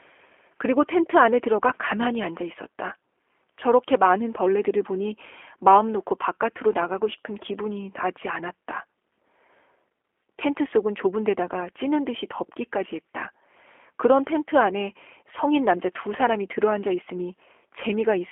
그리고 텐트 안에 들어가 가만히 앉아 있었다. 저렇게 많은 벌레들을 보니 마음 놓고 바깥으로 나가고 싶은 기분이 나지 않았다. 텐트 속은 좁은 데다가 찌는 듯이 덥기까지 했다. 그런 텐트 안에 성인 남자 두 사람이 들어앉아 있으니 재미가 있을